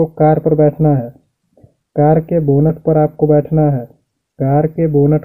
car पर बैठना है कार के बोनट पर आपको बैठना है कार के बोनट